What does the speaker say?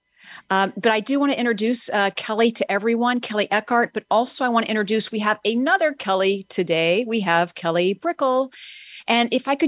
Um, but I do want to introduce uh, Kelly to everyone, Kelly Eckhart. But also, I want to introduce we have another Kelly today. We have Kelly Brickel. And if I could